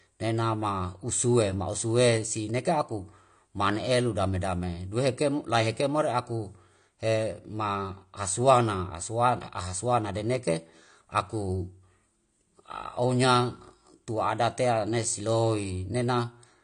Nena ma usuwe, ma usuwe si neka aku ma elu dame dame due heke la heke more aku he ma asuana asuana dene ke aku onya tua adatea ne si loi nena